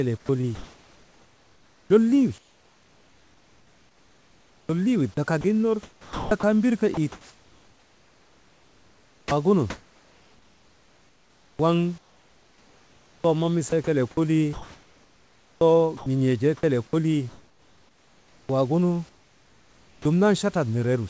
kelee kolii lolii wi, wujaa lolii wi dakak gin ner wala dakaa mbir kaa wiite, waagunun waŋ too mammisee kelee kolii, too min̰eejee kelee kolii, waagunu duman chatat nirer wi